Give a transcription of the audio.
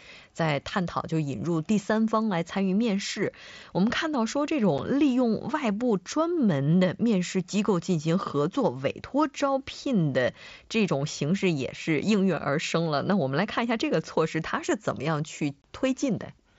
在探讨就引入第三方来参与面试，我们看到说这种利用外部专门的面试机构进行合作委托招聘的这种形式也是应运而生了。那我们来看一下这个措施它是怎么样去推进的？